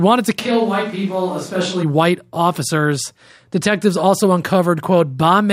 wanted to kill white people, especially white officers. Detectives also uncovered, quote, bomb